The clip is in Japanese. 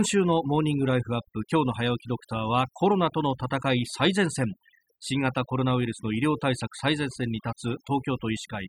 週のモーニングライフアップ今日の早起きドクターはコロナとの戦い最前線新型コロナウイルスの医療対策最前線に立つ東京都医師会